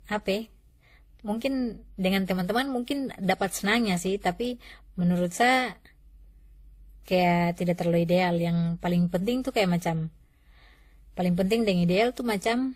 mungkin dengan teman teman mungkin dapat senangnya sih tapi menurut sa kaya tidak terlalu ideal yang paling penting tu kaya macam, paling penting deng ideal tu macam